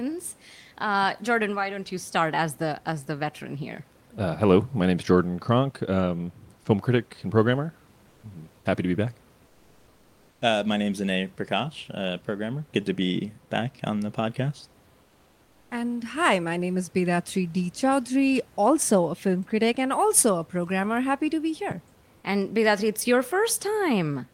Uh, Jordan, why don't you start as the as the veteran here? Uh, hello, my name is Jordan Cronk, um, film critic and programmer. Happy to be back. Uh, my name's Inney Prakash, a programmer. Good to be back on the podcast. And hi, my name is Bedatri D. Choudhury, also a film critic and also a programmer. Happy to be here. And Bedatri, it's your first time